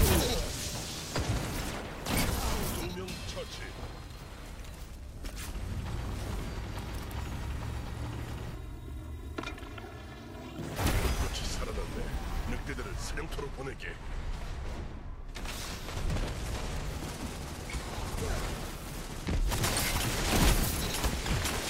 두명 처치. 꽃이 살아났네. 늑대들을 사령터로 보내게.